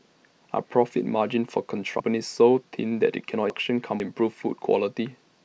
are profit margins for construction companies so thin that they cannot improve food quality